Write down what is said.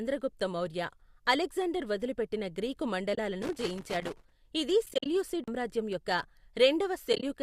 Chandragupta Maurya, Alexander వదిలిపెట్టిన Greek మండలాలను జయించాడు, ఇది సెల్యూసిడ్ సామ్రాజ్యం యొక్క రెండవ సెల్యూకస్